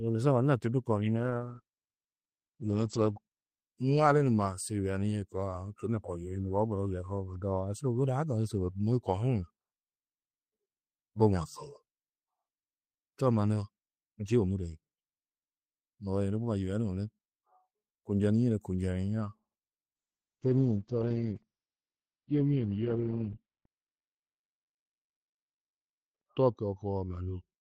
Horgusu anna-ã četu kohiã, yunu turo ŋali numa su yibenîe koo aũ nubo muro yeruũ ni aũ su wuna ha mannu sôorumó di kohuũ ni. To mannu njî ômuree nubo yunu numa yibenuũ ni kunjenîe ni kunjeniã, torîe toriĩ, yebîe ni yebiĩ to koo koo mannu.